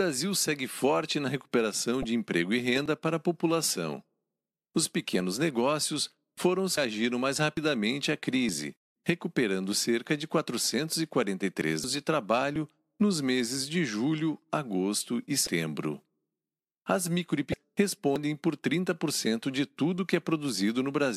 Brasil segue forte na recuperação de emprego e renda para a população. Os pequenos negócios foram os reagiram mais rapidamente à crise, recuperando cerca de 443 de trabalho nos meses de julho, agosto e setembro. As micro e respondem por 30% de tudo que é produzido no